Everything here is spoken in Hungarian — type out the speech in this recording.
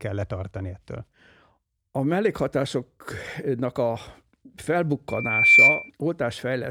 kell letartani ettől? A mellékhatásoknak a felbukkanása oltásfejlesztés